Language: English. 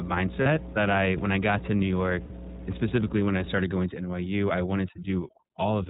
mindset that I when I got to New York and specifically when I started going to NYU, I wanted to do all of